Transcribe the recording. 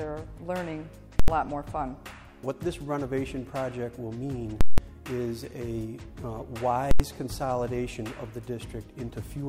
their learning lot more fun. What this renovation project will mean is a uh, wise consolidation of the district into fewer